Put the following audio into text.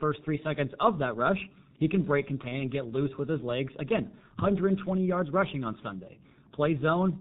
first 3 seconds of that rush, he can break contain and get loose with his legs. Again, 120 yards rushing on Sunday. Play zone,